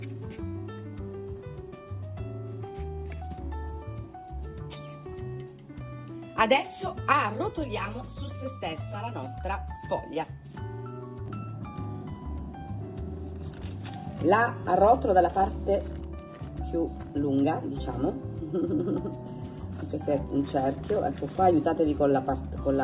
Adesso arrotoliamo su se stessa la nostra sfoglia. La arrotolo dalla parte più lunga, diciamo, anche se è un cerchio. Ecco qua, aiutatevi con la, con la